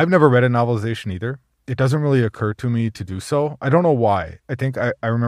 never read a novelization either. It doesn't really occur to me to do so. I don't know why. I think I, I remember